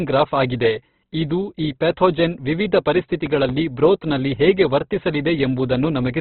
graph ಆಗಿದೆ ಇದು ಈ ಪೆಥೊಜೆನ್ ವಿವಿಧ ಪರಿಸ್ಥಿತಿಗಳಲ್ಲಿ ಬ್ರೋತ್ ನಲ್ಲಿ ಹೇಗೆ ವರ್ತಿಸಲಿದೆ ಎಂಬುದನ್ನು ನಮಗೆ